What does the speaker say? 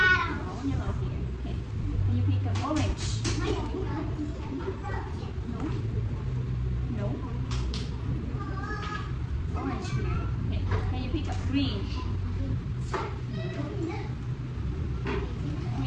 here. Okay. Can you pick up orange? green. Come